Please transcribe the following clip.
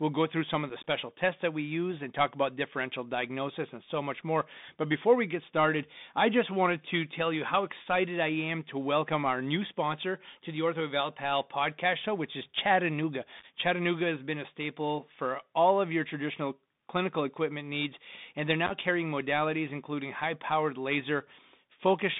We'll go through some of the special tests that we use and talk about differential diagnosis and so much more. But before we get started, I just wanted to tell you how excited I am to welcome our new sponsor to the Ortho Eval Pal podcast show, which is Chattanooga. Chattanooga has been a staple for all of your traditional clinical equipment needs, and they're now carrying modalities including high powered laser focus